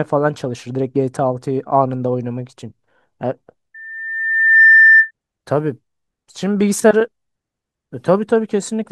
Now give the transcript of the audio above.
falan çalışır direkt GTA 6'yı anında oynamak için. Tabii. Şimdi bilgisayarı e, tabii tabii kesinlikle